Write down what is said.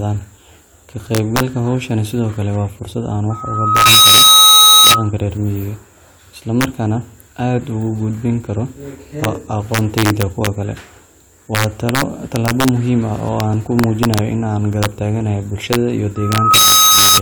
Ka qaybgalka hawshan sidoo kale waa fursad aan wax uga baran karo dhaqanka reer miyiga, isla markaana aan ugu gudbin karo aqoontayda kuwa kale. Waa tallaabo muhim ah oo aan ku muujinayo in aan garab taaganahay bulshada iyo deegaanka aan ku noolahay.